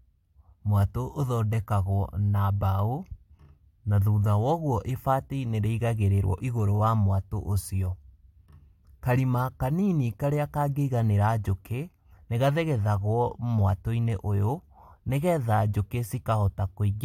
Mwatũ ũthondekagwo na mbaũ na thutha wa ũguo ibati nĩrĩigagĩrĩrwo igũrũ wa mwatũ ũcio. Karima kanini karĩa kangĩiganĩra njũkĩ, nĩgathegethagwo mwatũ-inĩ ũyũ, nĩgetha njũkĩ cikahota